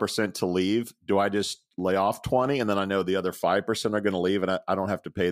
to leave, do I just lay off 20 and then I know the other 5% are going to leave and I, I, don't have to pay